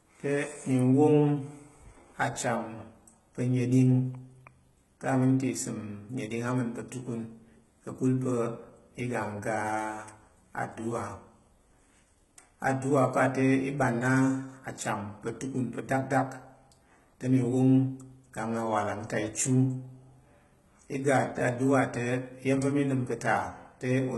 te mi wong achem pa̱ neɗing ka minti isem neɗing a ma̱n pa̱ tukun ka̱kul pa̱ iga ngga aduwa aduwa pa te i ɓan na acham pa̱ tukun dakdak te mi wong kang awalang te i chu iga aduwa te iya̱m va̱ mi nəm ka̱ ta te